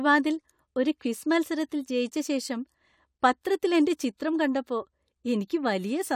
ഒരു ക്വിസ് മത്സരത്തിൽ ജയിച്ച ശേഷം പത്രത്തിൽ എന്‍റെ ചിത്രം കണ്ടപ്പോ എനിക്ക് വലിയ